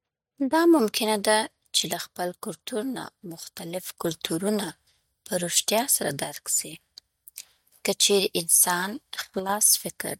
دا ممکنه ده چې له خپل کلتور نه مختلف کلتورونه په رښتیا سره درک سي، که چیرې انسان خلاص فکر،